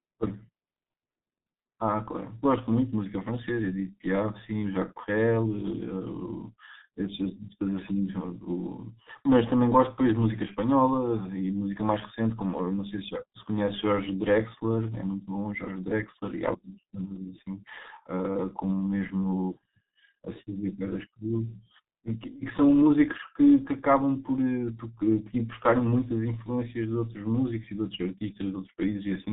Ah, claro. Gosto muito de música francesa, Edith Piaf, sim, o Jacques Brel, eh, esses artistas assim. são do- Mas também gosto depois de música espanhola e música mais recente, como eu não sei se já se conhece Jorge Drexler, é muito bom, Jorge Drexler, e há outros bandas assim, ah, como mesmo a Silvia Pérez Cruz. E que e que são músicos que, que acabam por eh, tu- que, que ir buscarem muitas influências de outros músicos e de outros artistas de outros países e assim.